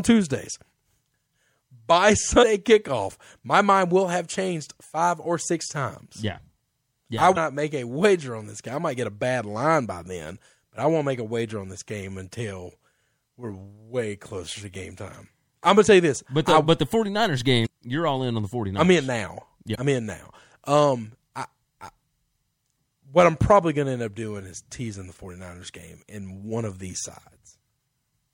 Tuesdays. By Sunday kickoff, my mind will have changed five or six times. Yeah. yeah. I not make a wager on this game. I might get a bad line by then, but I won't make a wager on this game until we're way closer to game time. I'm going to say this. But the, I, but the 49ers game, you're all in on the 49ers. I'm in now. Yeah. I'm in now. Um, what I'm probably going to end up doing is teasing the 49ers game in one of these sides.